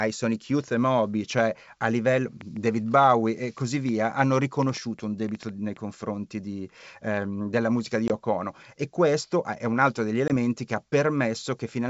ai Sonic Youth e Moby, cioè a livello David Bowie e così via, hanno riconosciuto un debito nei confronti di, ehm, della musica di Okono e questo è un altro degli elementi che ha permesso che